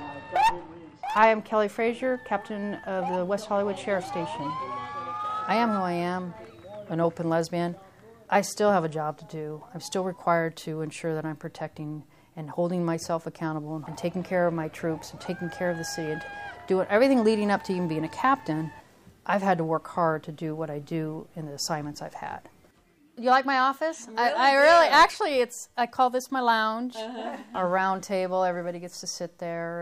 I am Kelley Fraser, captain of the West Hollywood Sheriff Station. I am who I am, an open lesbian. I still have a job to do. I'm still required to ensure that I'm protecting and holding myself accountable and taking care of my troops and taking care of the city and doing everything leading up to even being a captain. I've had to work hard to do what I do in the assignments I've had. You like my office? Really I, I really, actually, it's. I call this my lounge. Uh -huh. A round table. Everybody gets to sit there.